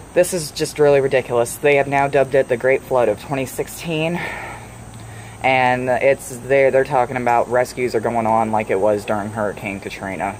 this is just really ridiculous. They have now dubbed it the Great Flood of 2016. And it's there they're talking about rescues are going on like it was during Hurricane Katrina.